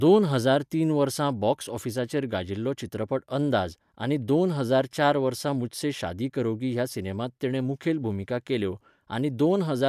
दोन हजार तीन वर्सा बॉक्स ऑफिसाचेर गाजिल्लो चित्रपट अंदाज आनी दोन हजार चार वर्सा मुझसे शादी करोगी ह्या सिनेमांत तिणें मुखेल भुमिका केल्यो आनी दोन हजार